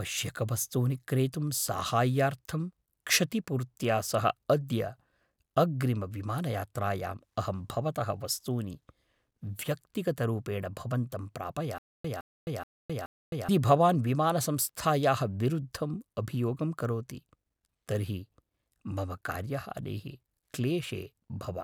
आवश्यकवस्तूनि क्रेतुं साहाय्यार्थं क्षतिपूर्त्या सह अद्य अग्रिमविमानयात्रायाम् अहं भवतः वस्तूनि व्यक्तिगतरूपेण भवन्तं प्रापयामि, यदि भवान् विमानसंस्थायाः विरुद्धम् अभियोगं करोति, तर्हि मम कार्यहानेः क्लेशे भवामि।